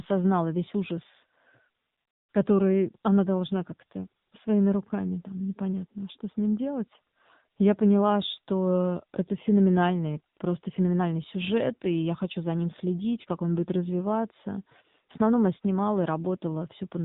осознала весь ужас, который она должна как-то своими руками, там непонятно, а что с ним делать, я поняла, что это феноменальный, просто феноменальный сюжет, и я хочу за ним следить, как он будет развиваться. В основном я снимала и работала всю